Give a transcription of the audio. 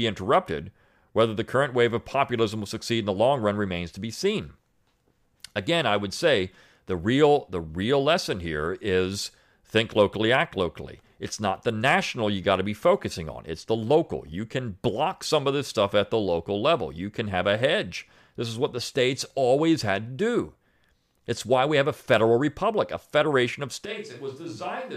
interrupted, whether the current wave of populism will succeed in the long run remains to be seen. Again, I would say the real the real lesson here is Think locally, act locally. It's not the national you got to be focusing on, it's the local. You can block some of this stuff at the local level. You can have a hedge. This is what the states always had to do. It's why we have a federal republic, a federation of states. It was designed